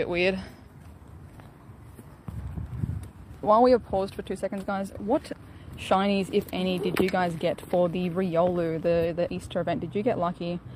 bit weird. While we are paused for two seconds, guys, what shinies, if any, did you guys get for the Riolu, the, the Easter event? Did you get lucky